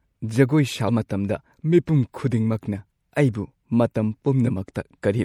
ꯖꯒꯣꯏ ꯁꯥꯕ ꯃꯇꯝꯗ ꯃꯤꯄꯨꯝ ꯈꯨꯗꯤꯡꯃꯛꯅ ꯑꯩꯕꯨ ꯃꯇꯝ ꯄꯨꯝꯅꯃꯛꯇ